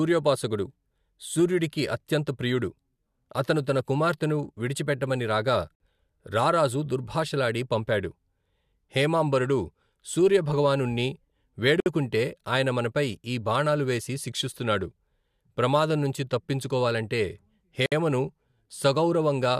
సూర్యోపాసకుడు, సూర్యుడికి అత్యంత ప్రియుడు, అతను తన కుమార్తెను, విడిచిపెట్టమని రాగా, రారాజు దుర్భాషలాడి పంపాడు, హేమాంబరుడు, సూర్యభగవానుణ్ణి, వేడుకుoటె ఆయన మనపై ఈ బాణాలు వేసి శిక్షిస్తున్నాడు, ప్రమాదంనుంచి తప్పించుకోవాలంటే, హేమను సగౌరవంగా